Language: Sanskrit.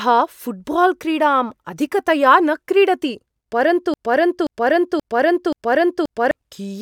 ऴुट्बाल्क्रीडाम् अधिकतया न क्रीडति, परन्तु कियत्